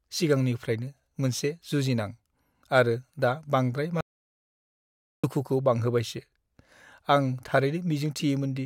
सिगांनिफ्रायनो मोनसे जुजिनां, आरो दा बांद्राय दुखुखौ बांहोबायसो। आं थारैनो मिजिं थियोमोन दि